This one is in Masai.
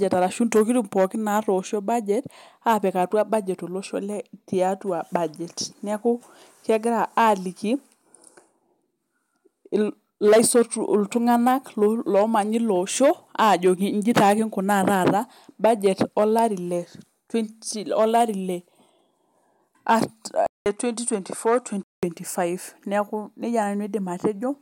ebageet arashu ntokitin pookin natosho apik atuaa budget tolosho tiatua budget neeku kegira aliki iltung'ana loomanya eloosho ajoki eji taa kingunaa taata budget olari lee 2024/2025 neeku nejia naaji nanu aidim atejo